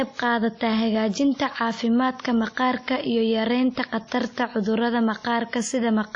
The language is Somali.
qaybqaadataa hagaajinta caafimaadka maqaarka iyo yaraynta khatarta cudurrada maqaarka sida